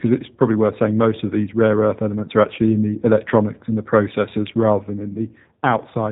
because it's probably worth saying most of these rare earth elements are actually in the electronics and the processors rather than in the outside